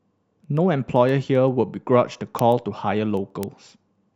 no employer here would begrudge the call to hire locals